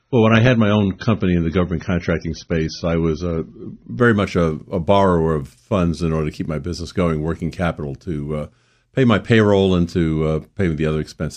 Well, when I had my own company in the government contracting space, I was uh, very much a, a, borrower of funds in order to keep my business going, working capital to uh, pay my payroll and to uh, pay the other expenses